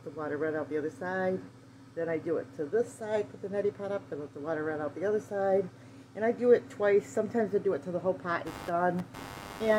the water run out the other side. Then I do it to this side, put the neti pot up, and let the water run out the other side. And I do it twice. Sometimes I do it till the whole pot is done. And